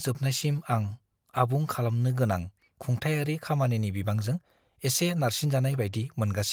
जोबनायसिम आं आबुं खालामनो गोनां खुंथायारि खामानिनि बिबांजों एसे नारसिनजानाय बायदि मोनगासिनो।